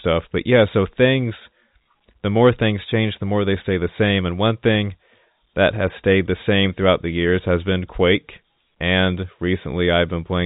stuff. But yeah, so things, the more things change, the more they stay the same. And one thing that has stayed the same throughout the years has been Quake. And recently I've been playing